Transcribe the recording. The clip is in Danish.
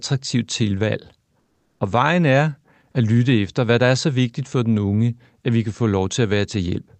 attraktivt tilvalg. Og vejen er at lytte efter, hvad der er så vigtigt for den unge, at vi kan få lov til at være til hjælp.